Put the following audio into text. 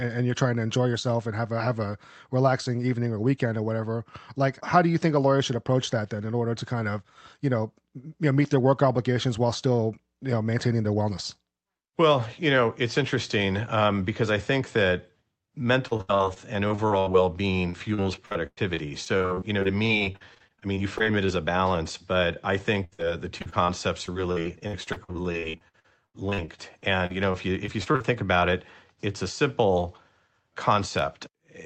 and you're trying to enjoy yourself and have a have a relaxing evening or weekend or whatever like how do you think a lawyer should approach that then in order to kind of you know you know meet their work obligations while still you know maintaining their wellness well you know it's interesting um, because i think that mental health and overall well-being fuels productivity so you know to me I mean, you frame it as a balance, but I think the the two concepts are really inextricably linked. And you know, if you if you sort of think about it, it's a simple concept.